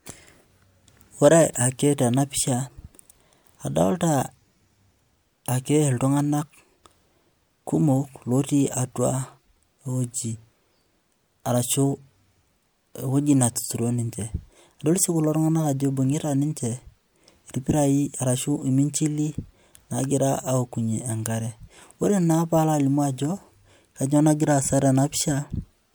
Ore ake tena pisha, adolita ake iltung'anak kumok lotii atwa ewueji arashu ewueji atuturo ninche. Adol kulo tung'anak ajo ibung'ita ninche irpirai ashu irminjili logira aaokunye enkare. Ore naa paalo alimu ajo kanyoo nagira aasa tena pisha